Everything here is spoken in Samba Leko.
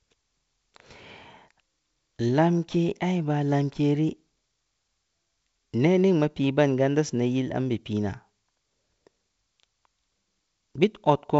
lamke aah ii baa lamke rii, neh ning ma pii ban gaa, nda sineh yil ambe piinaa, bit odko,